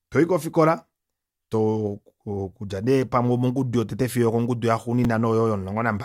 toyi kofikola kutya nee pamwe omongudu yotete ile pamwe okongudu yaxuuninwa oyo yomulongo nambali